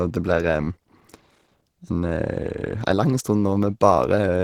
det blir sånn ha ei lang stund nå med bare